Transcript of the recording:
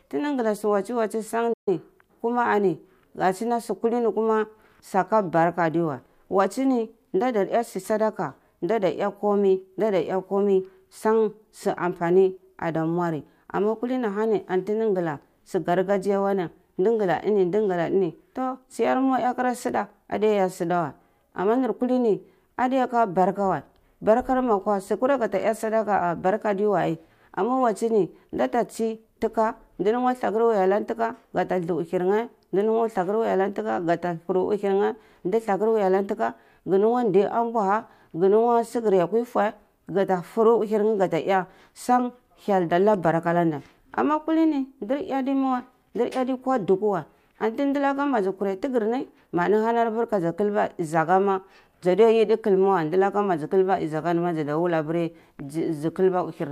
tunda gala su watsi watsi shang ni kuma ani ashe sur kali ni han kuma sa ka barka adeweh watsi ni nda sur sadaka nda da eh kumai nda da eh komai sang su ampani ada murey ama kuli ni ana hani antindi gala gargajiya wanan ndi gala ini ndi gala ini toh siyar oh ekara eh suda adiya da eh sudawe ama sur kuli ni adiya ka barka weh barka mur akwa su kura gata eh suda ah barka adewa ai ama watsi ni ndata tsi tuka ka du lungu tuakar wiya ana thuka ga ta thu uhir nye ndi nugwa thukar wiya na thika ga fur uhir neh da thuka thaka wiya ana thuka ga lungwa ndi ambowha nga lungwa sukar akwi fuh gata furu uhir neh shang hyel da naga barka ah na ndeh ama kuli ni dar eh adima weh ndar eh adi ko duku adeweh anti dulaka mazi kureh thuhirni taga hanar apiri ka za kulba zaka ma zadiya yidi kal ma weh ndalaka kuma mazi kalba zakar ni ma zada wula pa zi kalba zakar ni ma zada wula pa zi kalba uhir